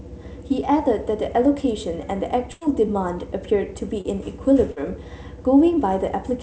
he added that the allocation and the actual demand appeared to be in equilibrium going by the